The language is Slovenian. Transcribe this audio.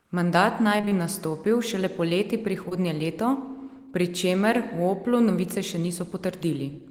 Mandat naj bi nastopil šele poleti prihodnje leto, pri čemer v Oplu novice še niso potrdili.